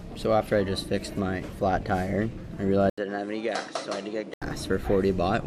So after I just fixed my flat tire I realized I didn't have any gas, so I had to get gas for 40 baht,